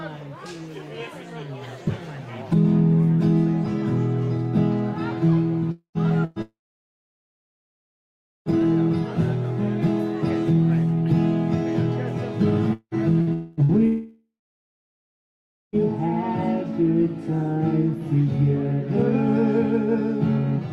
good times together.